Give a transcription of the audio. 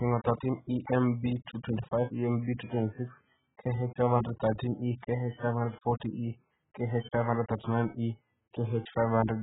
che ng'atootin: EMB225, EMB226, KH500-13E, KH500-40E, KH500-39E, KH500-Q.